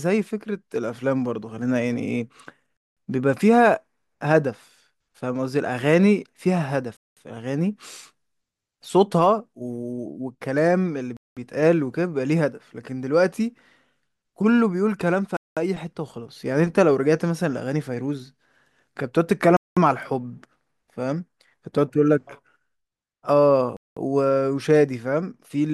زي فكرة الافلام برضو خلينا يعني ايه بيبقى فيها هدف فاهم قصدي الاغاني فيها هدف الاغاني صوتها و... والكلام اللي بيتقال وكده بيبقى ليه هدف لكن دلوقتي كله بيقول كلام في اي حته وخلاص يعني انت لو رجعت مثلا لاغاني فيروز كانت بتقعد تتكلم على الحب فاهم كانت بتقعد تقول لك اه و- وشادي فاهم في